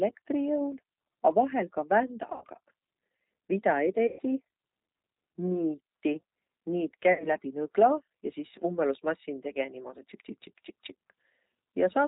eelektrijõul, a vahel ka vändagaq vidä edesi niiti. Niit käü läbi nõgla ja sis ummõlusmassin tege niimoodu tsik-tsik-tsik-tsik-tsik ja saat